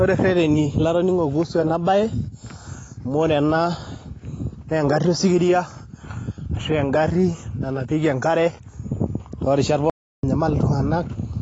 Ore rreteni latoning'o kuhusu ena bae, amu ore ena naa engarri osikiria ashua engarri nanapieki enkare toorishat pooki naanyamal iltung'anak.